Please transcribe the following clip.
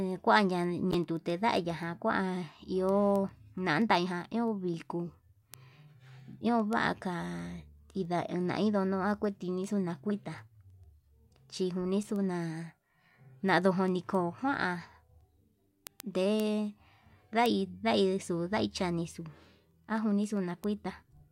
en kuaya ñee ndute kuayajan kua iho nandaijan iho vikuu ño'o vaka, iho ndonai takua tinixu nakuita chí njuini xuu na'a, nadoo kodiko njuan nde ndai ndai chinixu najunixu nakuita.